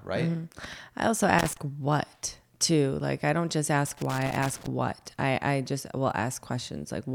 right? Mm-hmm. I also ask what too. Like I don't just ask why, I ask what. I, I just will ask questions like what